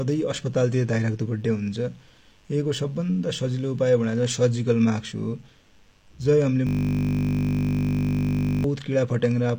सधै अस्पताल तिर धाइराख्दु पड्डे हुन्छ। यै को सब भन्दा सजिलो उपाय भनेको चाइ सर्जिकल मास्क हो, जै हमिले बहुत किरा फटेङ्रा